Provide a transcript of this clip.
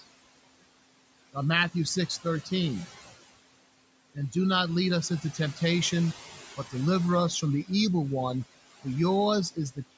Uh, Matthew 6 13. And do not lead us into temptation, but deliver us from the evil one, for yours is the